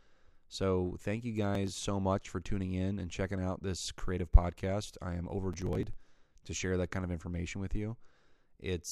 So thank you guys so much for tuning in and checking out this creative podcast. I am overjoyed to share that kind of information with you. It's